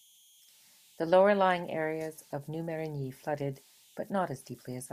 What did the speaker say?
The lower-lying areas of New Marigny flooded, but not as deeply as